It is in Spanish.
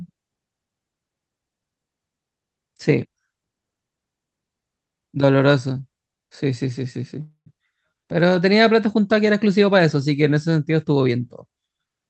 Sí, doloroso. Sí, sí, sí, sí, sí. Pero tenía plata juntada que era exclusivo para eso, así que en ese sentido estuvo bien todo,